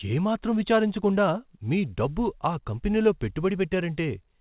ఏ మాత్రం విచారించకుండా మీ డబ్బు ఆ కంపెనీలో పెట్టుబడి పెట్టారంటే